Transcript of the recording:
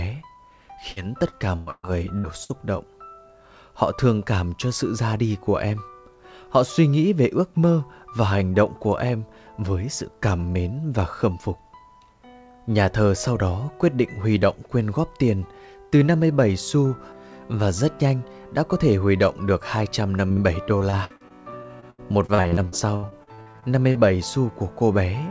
bé khiến tất cả mọi người đều xúc động. Họ thương cảm cho sự ra đi của em. Họ suy nghĩ về ước mơ và hành động của em với sự cảm mến và khâm phục. Nhà thờ sau đó quyết định huy động quyên góp tiền từ 57 xu và rất nhanh đã có thể huy động được 257 đô la. Một vài năm sau, 57 xu của cô bé